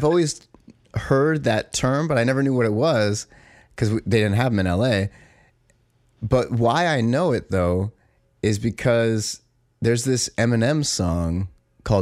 always heard that term, but I never knew what it was because they didn't have them in LA. But why I know it though is because there's this Eminem song called